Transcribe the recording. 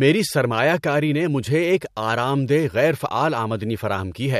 میری سرمایہ کاری نے مجھے ایک آرام دہ غیر فعال آمدنی فراہم کی ہے۔